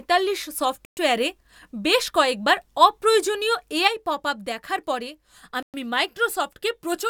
পঁয়তাল্লিশ সফ্টওয়্যারে বেশ কয়েকবার অপ্রয়োজনীয় এআই পপআপ দেখার পরে আমি মাইক্রোসফ্টকে প্রচণ্ড